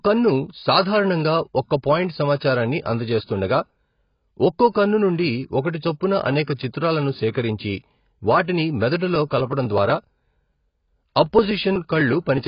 కన్ను సాధారణంగా ఒక్క పాయింట్ సమాచారాన్ని అందజేస్తుండగా, ఒక్కో కన్ను నుండి ఒకటి చొప్పున అనేక చిత్రాలను సేకరించి, వాటిని మెదడులో కలపడం ద్వారా అప్పోజిషన్ కళ్ళు పని